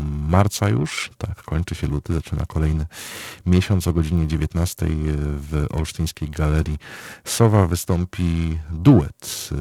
marca już, tak, kończy się luty, zaczyna kolejny miesiąc o godzinie 19 w Olsztyńskiej Galerii Sowa wystąpi duet